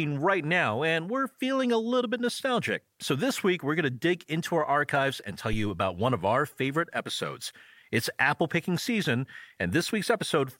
right now, and we're feeling a little bit nostalgic. So, this week, we're going to dig into our archives and tell you about one of our favorite episodes. It's apple picking season, and this week's episode